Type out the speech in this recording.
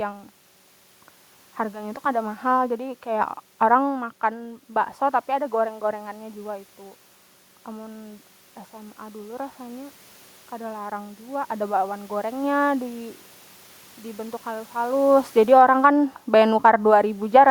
yang harganya tu kada mahal jadi kaya orang makan bakso tapi ada goreng- gorengan nya jua itu amun sma dulu rasanya kada larang jua ada bakwan gorengnya di- dibentuk halus- halus jadi orang kan baya nukar dua ribu ja